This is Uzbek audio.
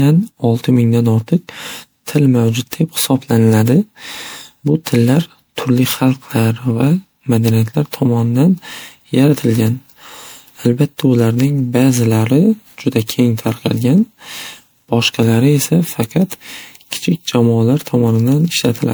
olti mingdan ortiq til mavjud deb hisoblaniladi. Bu tillar turli xalqlar va madaniyatlar tomonidan yaratilgan albatta ularning ba'zilari juda keng tarqalgan boshqalari esa faqat kichik jamoalar tomonidan ishlatiladi.